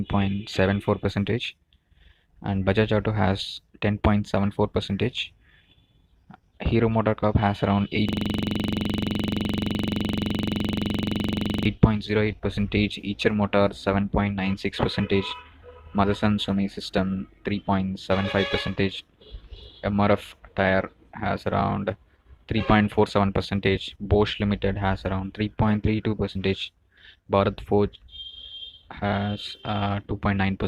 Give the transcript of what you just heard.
14.74 percentage and Bajaj Auto has 10.74 percentage Hero MotoCorp has around 8.08 uh, percentage. Eicher Motor 7.96 percentage. Motherson Sumi System 3.75 percentage. MRF Tire has around 3.47 percentage. Bosch Limited has around 3.32 percentage. Bharat Forge has uh, 2.9